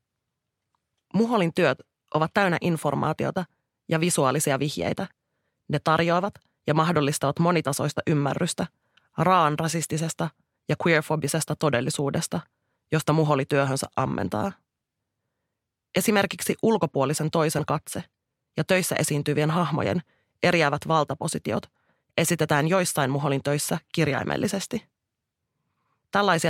Muholin työt ovat täynnä informaatiota ja visuaalisia vihjeitä. Ne tarjoavat ja mahdollistavat monitasoista ymmärrystä raan rasistisesta ja queerfobisesta todellisuudesta, josta muholi työhönsä ammentaa. Esimerkiksi ulkopuolisen toisen katse ja töissä esiintyvien hahmojen eriävät valtapositiot esitetään joissain muholin töissä kirjaimellisesti. Tällaisia